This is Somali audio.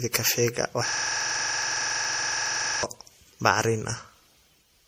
kafeega waxay bacrin ah.